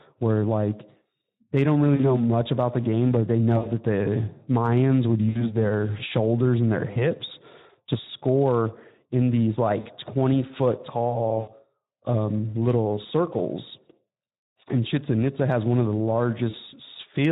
where like they don't really much about the game, but they know that the Mayans would use their shoulders and their hips to score in these like 20 foot tall um, little circles. And Chichen Itza has one of the largest